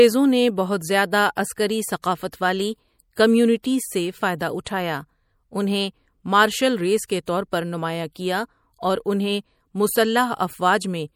انگریزوں نے بہت زیادہ عسکری ثقافت والی کمیونٹیز سے فائدہ اٹھایا، انہیں 'مارشل ریس' کے طور پر نمایاں کیا اور انہیں مسلح افواج میں